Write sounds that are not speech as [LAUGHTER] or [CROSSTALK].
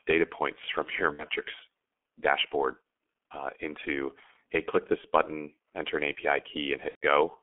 data points from [LAUGHS] your metrics dashboard uh, into hey, click this button, enter an API key, and hit go,